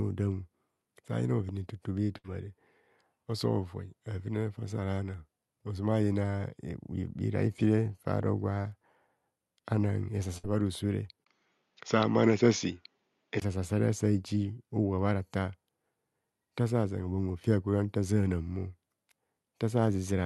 odamo sayina mhoven etoto bha etoma osovoi a fenana faro ozoma ayina bhirai fire faro gwa nan esasa bharosore sahumo ani asase esasa sere asa ejia owa bharatar nta sa zen abhom hofi akwo ora ntaze anam bho ntasa zizra